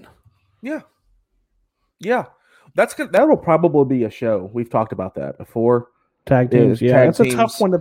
Yeah, yeah, that's good. That'll probably be a show. We've talked about that before. Tag teams, yeah, tag that's teams. a tough one to